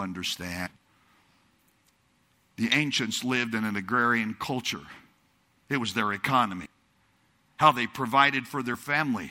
understand the ancients lived in an agrarian culture, it was their economy, how they provided for their family,